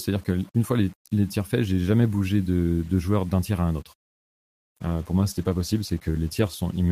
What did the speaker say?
C'est-à-dire qu'une fois les, tiers faits, j'ai jamais bougé de, de joueur d'un tiers à un autre. Euh, pour moi, c'était pas possible, c'est que les tiers sont